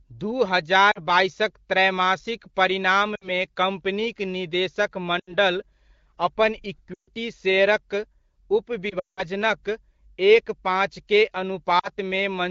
दू हजार बाइसक त्रैमासिक परिणाम मे कम्पनीक निदेशक मण्डल अपन इक्विटी शेयरक उप विभाजनक एक पाँच के अनुपातमे